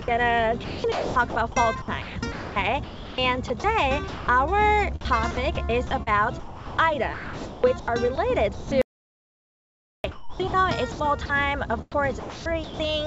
gonna continue to talk about fall time, okay? And today our topic is about items which are related to so you know it's fall time, of course it's freezing,